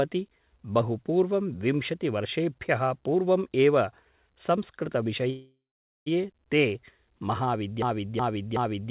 भवति बहुपूर्वं विंशतिवर्षेभ्यः पूर्वम् एव संस्कृतविषये ते महाविद्यालयेषु